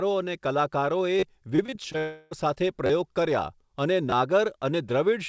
અને કલાકારોએ વિવિધ સાથે પ્રયોગ કર્યા અને નાગર અને દ્રવિડ